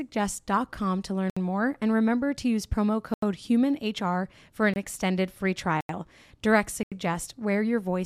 directsuggest.com to learn more and remember to use promo code HUMANHR for an extended free trial. Direct Suggest, where your voice